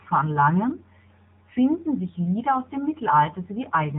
van Langen finden sich Lieder aus dem Mittelalter sowie eigene